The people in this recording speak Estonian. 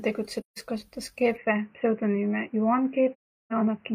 tegutsedes kasutas Keefe pseudonüüme Juan Keefe ja Anakin